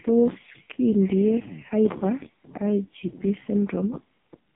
Tos kindie hyper IgD syndrome?